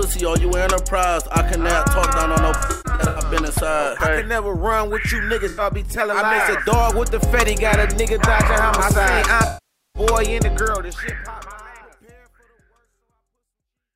pussy, all you enterprise? I cannot uh, talk down on no ah. pussy that I've been inside. Okay. I can never run with you niggas, y'all be telling I lies. I a dog with the fetty, got a nigga dodging homicide. I boy and the girl, this shit pop my eyes. Prepare for the worst, so I put some cheese